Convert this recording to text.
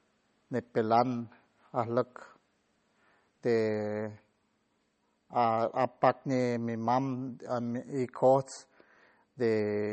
ñipelan ajluck te apac nimi mam ikots de